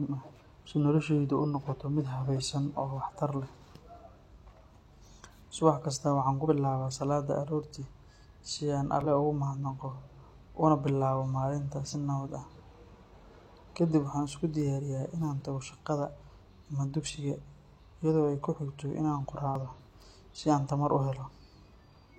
ah si noloshaydu u noqoto mid habaysan oo waxtar leh. Subax kasta waxaan ku bilaabaa salaadda aroortii si aan Alle ugu mahadnaqo una bilaabo maalinta si nabad ah. Kadib waxaan isku diyaariyaa in aan tago shaqada ama dugsiga iyadoo ay ku xigto in aan quraacdo si aan tamar u helo.